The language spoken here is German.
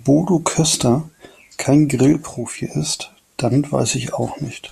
Bodo Köster kein Grillprofi ist, dann weiß ich auch nicht.